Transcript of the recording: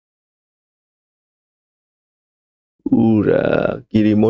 Ura,